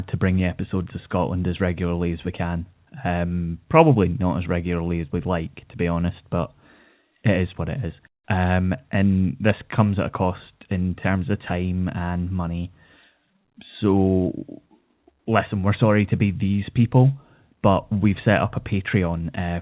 to bring the episodes to Scotland as regularly as we can. Um, probably not as regularly as we'd like, to be honest, but it is what it is. Um, and this comes at a cost in terms of time and money. So, listen, we're sorry to be these people, but we've set up a Patreon uh,